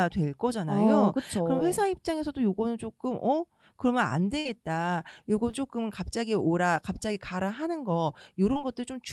될 거잖아요. 아, 그럼 회사 입장에서도 요거는 조금 어 그러면 안 되겠다. 요거 조금 갑자기 오라, 갑자기 가라 하는 거, 요런 것들 좀